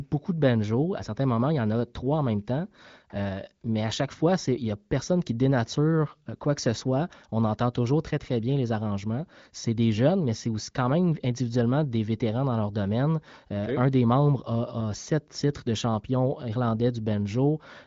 beaucoup de banjo. À certains moments, il y en a trois en même temps. Euh, mais à chaque fois, il n'y a personne qui dénature euh, quoi que ce soit. On entend toujours très, très bien les arrangements. C'est des jeunes, mais c'est aussi quand même individuellement des vétérans dans leur domaine. Euh, un des membres a, sept titres de champion irlandais du banjo.